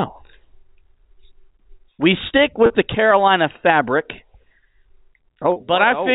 know. We stick with the Carolina fabric. Oh, but wow, I oh,